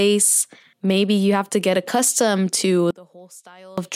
place. Maybe you have to get accustomed to the whole style of